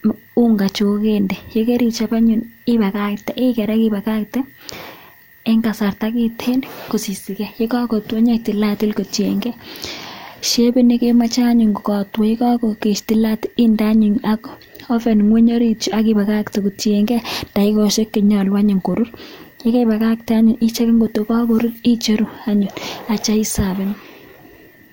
unga chu kogende. Ye kerichob anyun iger ak ibakakte en kasarta kiten kosisige. Ye kagotwo inyei tilatil kotienge shepit ne kemoche anyun kogatwo. Ye kaitilatil inde anyun oven ngweny orit yun ak ibakakte kotienge dakikoshek che nyolu anyun korur. Ye keibakate anyun ichegen kotokokorur icheru anyun ak kityo isafen.